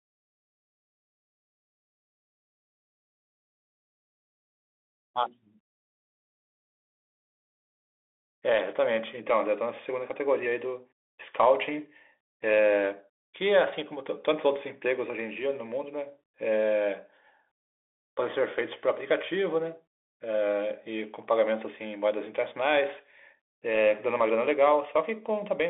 Ah, sim. É, exatamente. Então, eu tô nessa segunda categoria aí do scouting, é, que é assim como t- tantos outros empregos hoje em dia no mundo, né? É, podem ser feitos por aplicativo, né? É, e com pagamentos assim em moedas internacionais, é, dando uma grana legal, só que com também,